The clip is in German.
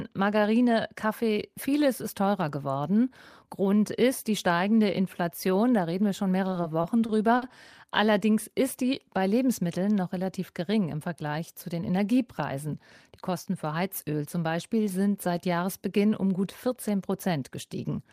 Margarine, Kaffee, vieles ist teurer geworden. Grund ist die steigende Inflation, da reden wir schon mehrere Wochen drüber. Allerdings ist die bei Lebensmitteln noch relativ gering im Vergleich zu den Energiepreisen. Die Kosten für Heizöl zum Beispiel sind seit Jahresbeginn um gut 14 Prozent gestiegen.